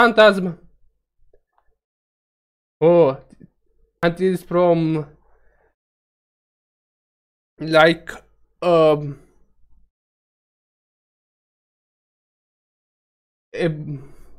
phantasm. Oh, and it's from like um Eh,